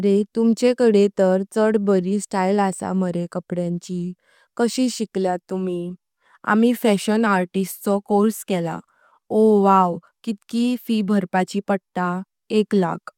आरे तुमचेकडे तर छड बरी स्टाइल असा मारे कापडयांची... कशी शिकल्यात तुमी? आमी फॅशन आर्टिस्टचो कोर्स केला। ओह्ह वाव, कितकी फी भरची पडता? एक लाख।